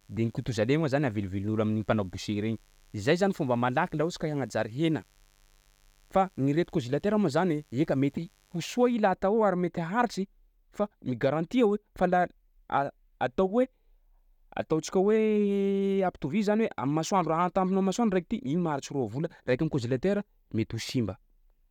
de ny kitoza le moa zany avilivilin'olo amin'ny mpanao boucher regny. Izay zany fomba malaky laha ohatsy ka agnajary hena fa ny reto congelatera moa zany eka mety ho soa i laha atao ao ary mety haharitry fa migaranty aho e fa laha a- atao hoe ataotsika hoe ampitovia zany hoe am'masoandro raha ataninao masoandro raiky ty igny maharitsy roa vola raiky am'congelatera mety ho simba.